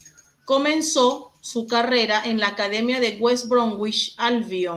Comenzó su carrera en la academia del West Bromwich Albion.